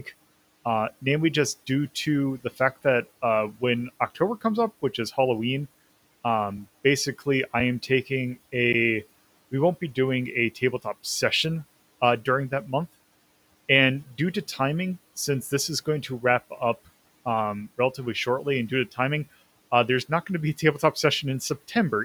Uh, namely, just due to the fact that uh, when October comes up, which is Halloween, um, basically I am taking a. We won't be doing a tabletop session uh, during that month. And due to timing, since this is going to wrap up um, relatively shortly, and due to timing, uh, there's not going to be a tabletop session in September